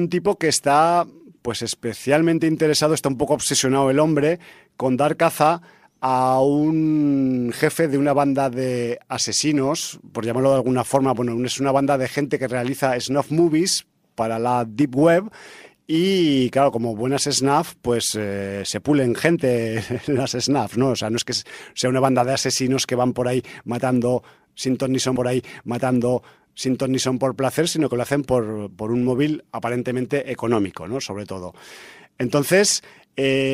un tipo que está pues especialmente interesado, está un poco obsesionado el hombre con dar caza a un jefe de una banda de asesinos, por llamarlo de alguna forma, bueno, es una banda de gente que realiza snuff movies para la deep web y claro, como buenas snuff, pues eh, se pulen gente en las snuff, ¿no? O sea, no es que sea una banda de asesinos que van por ahí matando sin ni son por placer, sino que lo hacen por, por un móvil aparentemente económico, ¿no? Sobre todo. Entonces, eh,